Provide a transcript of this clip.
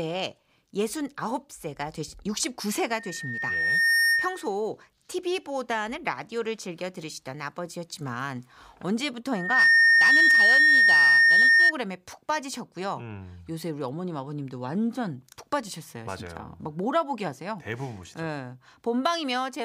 올해 69세가 되시, 69세가 되십니다. 예. 평소 TV보다는 라디오를 즐겨 들으시던 아버지였지만 언제부터인가 나는 자연인이다 라는 프로그램에 푹 빠지셨고요. 음. 요새 우리 어머님 아버님도 완전 푹 빠지셨어요. 맞아요. 진짜. 막 몰아보기 하세요. 대부분 보시죠. 예. 본방이며